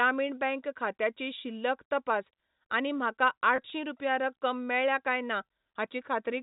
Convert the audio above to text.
ग्रामीण बँक खात्याची शिल्लक तपास आनी म्हाका आठशीं रुपया रक्कम मेळ्ळ्या काय ना हाची खात्री